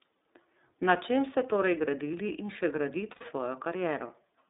Na čem ste torej gradili in še gradite svojo kariero?